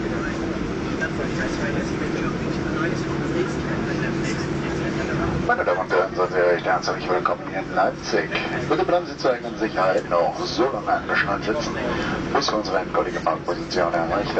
Meine Damen und Herren, seid sehr recht herzlich willkommen hier in Leipzig. Bitte bleiben Sie zur eigenen Sicherheit noch so lange angeschnallt sitzen, bis wir unsere endgültige Parkposition erreicht